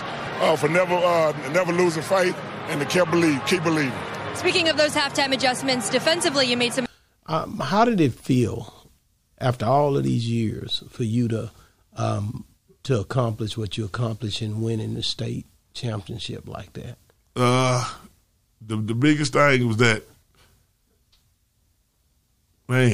uh, for never uh, never losing faith and to keep believe, keep believing. Speaking of those halftime adjustments, defensively you made some. Um, how did it feel after all of these years for you to um, to accomplish what you accomplished in winning the state championship like that? Uh, the the biggest thing was that man